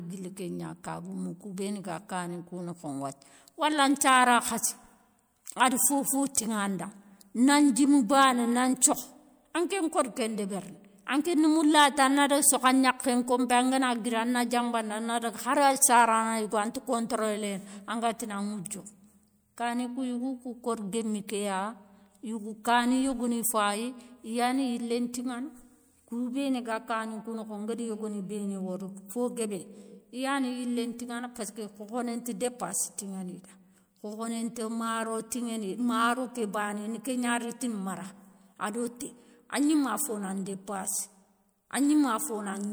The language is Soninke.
guili ké gna ka goumou kou béni ga kani kou nokhoŋa wathia. Wala nthiara khassé, ada fofo tiŋa nda nan djimi bané, nan thiokho anké nkori ké ndébérini, ankéna moulata ana daga sokhou a gnakhé nkonpé a ngana guiri a na dianbandi a na daga hara sarana yougo anta controléné angantini a woudiame, kani kou yougou kou kori guémé ké ya yougou kani yogoni fayi. i yani yilé ntiŋana. Kou béni ga kani kou nokhoŋa ngadi yogoni béni wori fo guébé i yani yilé ntiŋana peski khokhoné nti dépassi tiŋani da, khokhoné nta maro maro ké bané i na kégna ritini mara ado té agnima fona andépassi. A gnima fona